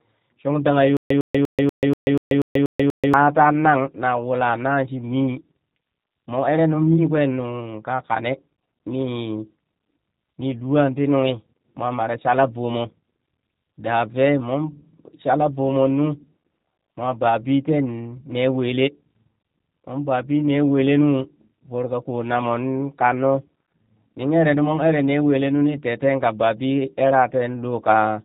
shong dangha yoo ata nang na wula na shi mii, mon erenu mi kwe nung ka kane nii ni luwaan tii nunghi mowa maree shala voo mo da vee moon shala voomon nuu moo babii teen nee welee mon babi ne wele nu voro ko namon kannu nin eree nu moon ere nee wele nuu ni te tee ka ba bi era teen looh kaa